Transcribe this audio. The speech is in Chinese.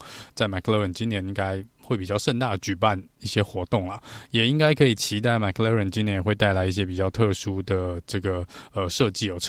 在 McLaren 今年应该会比较盛大举办一些活动啦，也应该可以期待 McLaren 今年会带来一些比较特殊的这个呃设计有车